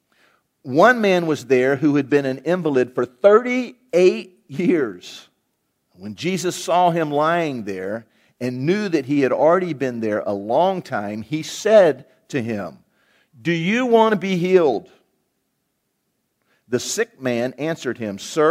One man was there who had been an invalid for 38 years. When Jesus saw him lying there and knew that he had already been there a long time, he said to him, Do you want to be healed? The sick man answered him, Sir,